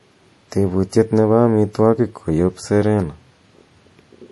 tebutiet nepo omitwogik koyop serena